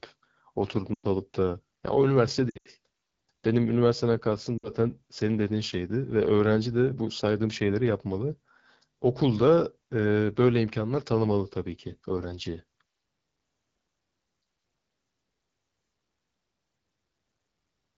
oturup not alıp da ya o üniversite değil. Benim üniversiteden kastım zaten senin dediğin şeydi ve öğrenci de bu saydığım şeyleri yapmalı. Okulda eee, böyle imkanlar tanımalı tabii ki öğrenciye.